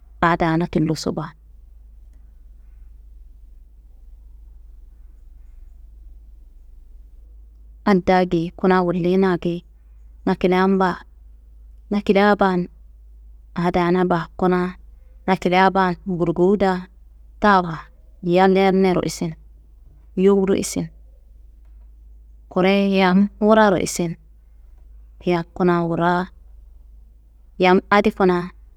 A daana tulloso baa. Adda geyi kuna gullina geyi, na kilian baa, na kilia baan aa daana baa. Kuna na kilia baan burgowu daa taba yal yernero isi- n, yowuro isi- n, kure yam wuraro isi- n, yam kuna wuraa, yam adi kuna